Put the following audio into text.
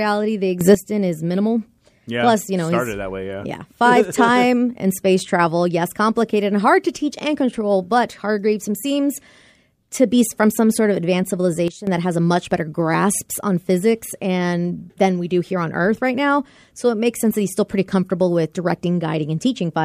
reality they exist in is minimal. Yeah. Plus, you know, started that way. Yeah. Yeah. Five time and space travel. Yes, complicated and hard to teach and control, but Hargreeves seems to be from some sort of advanced civilization that has a much better grasp on physics and than we do here on Earth right now. So it makes sense that he's still pretty comfortable with directing, guiding, and teaching five